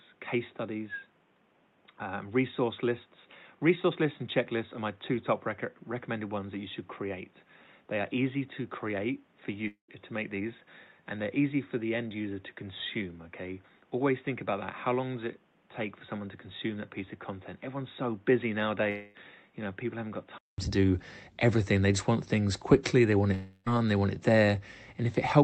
case studies, um, resource lists. Resource lists and checklists are my two top rec- recommended ones that you should create. They are easy to create for you to make these, and they're easy for the end user to consume. Okay, always think about that. How long does it take for someone to consume that piece of content? Everyone's so busy nowadays, you know, people haven't got time to do everything. They just want things quickly, they want done, they want it there. And if it helps